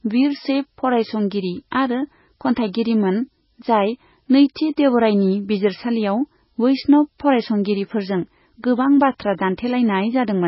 विरशैव फरायसंगिरि आरो खन्थायगिरिमोन जाय नैथि देवरायनि बिजिरसालियाव वैष्णव फरायसंगिरिफोरजों गोबां बाथ्रा दानथेलायनाय जादोंमोन।